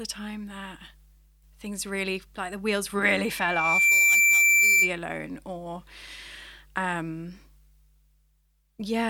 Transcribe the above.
time that things really, like the wheels really fell off, or I felt really alone, or um, yeah,